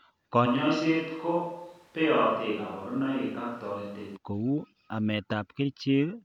Kanyoiset ko beote kabarunoik ak toretet, ko u, ametab kerichek